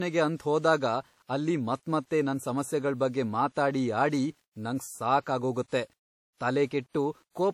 ಅಂತ್ ಹೋದಾಗ ಅಲ್ಲಿ ಮತ್ಮತ್ತೆ ನನ್ ಸಮಸ್ಯೆಗಳ್ ಬಗ್ಗೆ ಮಾತಾಡಿ ಆಡಿ ನಂಗ್ ಸಾಕಾಗೋಗತ್ತೆ, ತಲೆ ಕೆಟ್ಟು